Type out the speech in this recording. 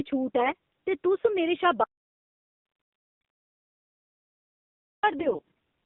छूट ऐ पर तुस मेरे शा करा 'रदे ओ?